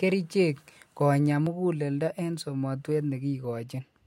kerichek konya muguleldo en somotwet negikochin.